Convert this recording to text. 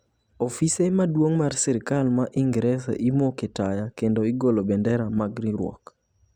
Ofise maduong mar Sirkal ma Ingresa imoke taya kendo igolo bendera mag riwruok.